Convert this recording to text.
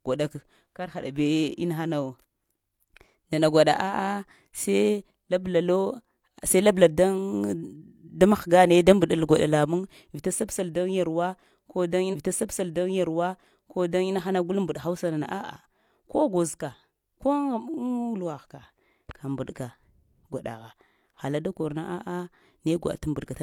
gwaɗa kar haɗa bəw inahana wo nana gwaɗa aah sai lablalow sai labla dan dmah ga naye dabaɗal lamaŋ vita sabsal daŋ yarwa ko dan inahana gul mbaɗ hausana aah ko gwoz ka ko aŋ hamb aŋ luwagh ka baɗ ka gwaɗa gha ha la da kar na a'ah na gwaɗ da ta mbɗ